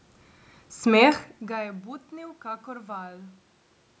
Smeh ga je butnil kakor val.